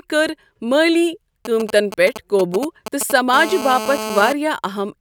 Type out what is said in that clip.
کٔرۍ مٲلی قۭمتن پیٹھ قوبوٗ تہٕ سماجہِ باپت واریاہ اہم